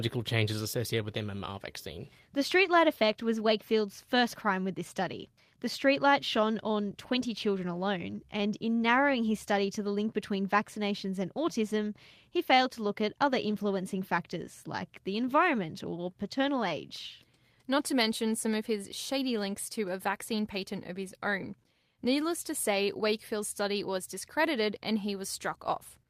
changes associated with MMR vaccine. The streetlight effect was Wakefield's first crime with this study. The streetlight shone on 20 children alone, and in narrowing his study to the link between vaccinations and autism, he failed to look at other influencing factors like the environment or paternal age. Not to mention some of his shady links to a vaccine patent of his own. Needless to say, Wakefield's study was discredited and he was struck off.